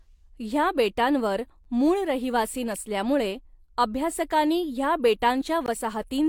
ह्या बेटांवर मूळ रहिवासी नसल्यामुळे अभ्यासकांनी ह्या बेटांच्या वसाहतींचे